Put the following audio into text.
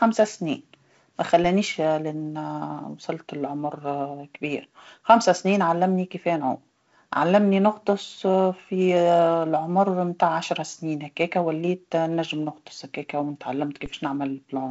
خمس سنين، ماخلانيش لين وصلت لعمر كبير، خمس سنين علمني كيفاه نعوم، علمني نغطس في ال- العمر تاع عشر سنين هكاكا وليت نجم نغطس هكاكا وتعلمت كيفاش نعمل التجديف